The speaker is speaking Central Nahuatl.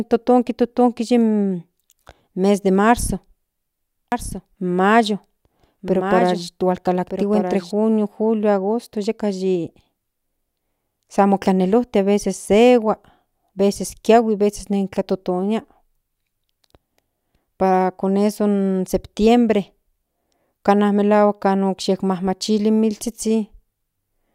totonki yi in mes de marzo mayo pero parra hualkalajtihue entre junio julio agosto yeka san mo tlanelojti aveces sahua aveces kuahi aveces nen tlatotonia para con eso in septiembre kana melahuak ka nokchimamachili in milpa